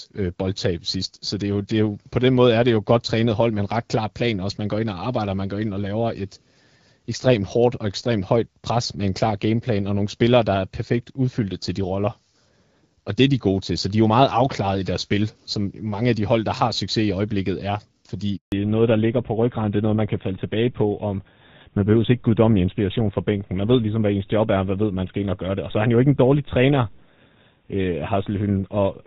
øh, boldtab sidst. Så det er, jo, det er jo, på den måde er det jo godt trænet hold med en ret klar plan også. Man går ind og arbejder, man går ind og laver et ekstremt hårdt og ekstremt højt pres med en klar gameplan og nogle spillere, der er perfekt udfyldte til de roller. Og det er de gode til, så de er jo meget afklaret i deres spil, som mange af de hold, der har succes i øjeblikket, er. Fordi det er noget, der ligger på ryggraden, det er noget, man kan falde tilbage på om, man behøver ikke guddommelig inspiration fra bænken. Man ved ligesom, hvad ens job er, hvad ved man skal ind og gøre det. Og så er han jo ikke en dårlig træner, øh, Hasselhylden. Og